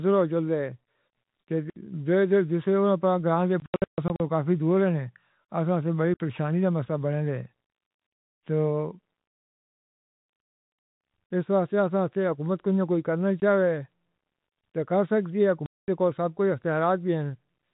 گزردے ہاں تاں جو دکھ رہے ہو نا۔ پر گاں دے پولیس کافی دور ہے۔ اصل وچ وڈی پریشانی دا مسئلہ بنا ہے تاں۔ اس واقعے توں سرکار کوئی یا کوئی کرنا چاہے تاں کر سکے۔ سرکار کو سب کوئی اشتہارات وی ہے۔